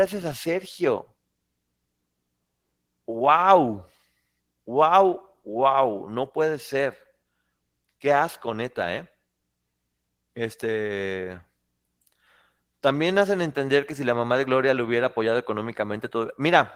gracias a Sergio wow, wow, wow, no puede ser. Qué asco, neta, ¿eh? Este. También hacen entender que si la mamá de Gloria lo hubiera apoyado económicamente, todo. Mira,